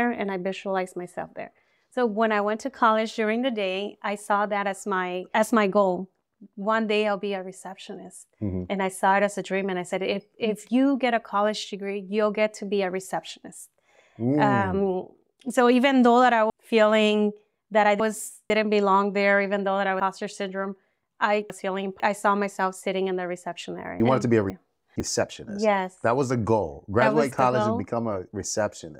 and I visualized myself there. So when I went to college during the day, I saw that as my as my goal one day I'll be a receptionist. Mm-hmm. And I saw it as a dream. And I said, if, if you get a college degree, you'll get to be a receptionist. Um, mm. Um, so even though that I was feeling that I didn't belong there, even though that I was feeling imposter syndrome, I, I saw myself sitting in the reception area. You wanted to be a receptionist. Yes. That was the goal. Graduate college goal. and become a receptionist.